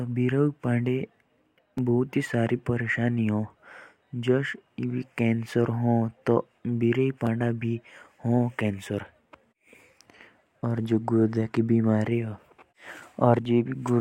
उनपे कैंसर की बिमारी भी हो सकती है। ज्यादातर जो बुड्डी बिल्लियाँ होती हैं उनपे। और भी कई सारी